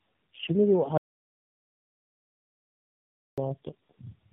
Shinnidu waxay noolaato.